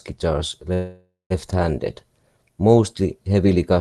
guitars left-handed, mostly heavily